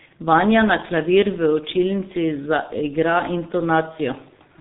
Vanja na klavir v učilnici zaigra intonacijo.